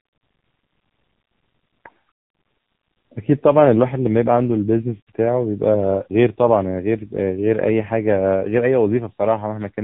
اكيد طبعا الواحد لما يبقى عنده البيزنس بتاعه بيبقى غير طبعا يعني غير غير اي حاجة غير اي وظيفة بصراحة مهما كان